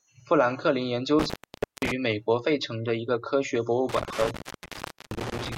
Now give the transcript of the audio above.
富兰克林研究于美国费城的一个科学博物